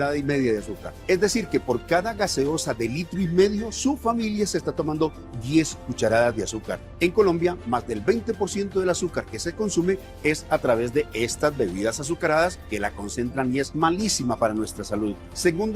y media de azúcar. Es decir, que por cada gaseosa de litro y medio, su familia se está tomando 10 cucharadas de azúcar. En Colombia, más del 20% del azúcar que se consume es a través de estas bebidas azucaradas que la concentran y es malísima para nuestra salud. Según